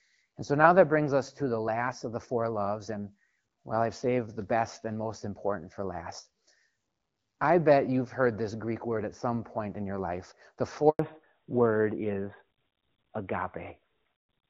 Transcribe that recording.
And so now that brings us to the last of the four loves. And well, I've saved the best and most important for last. I bet you've heard this Greek word at some point in your life. The fourth word is agape.